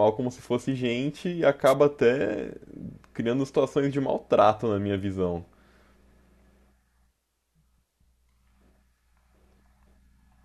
como se fosse gente e acaba até criando situações de maltrato, na minha visão.